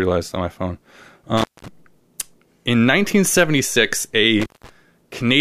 realized on my phone. Um, in 1976, a Canadian